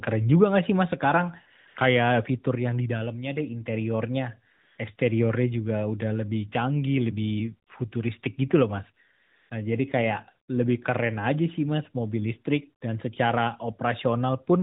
juga nggak sih Mas sekarang? Kayak fitur yang di dalamnya deh, interiornya, eksteriornya juga udah lebih canggih, lebih futuristik gitu loh Mas. Nah, jadi kayak lebih keren aja sih Mas mobil listrik dan secara operasional pun